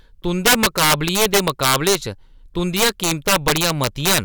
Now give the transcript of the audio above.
तुंʼदे मकाबलियें दे मकाबले च तुंʼदियां कीमतां बड़ियां मतियां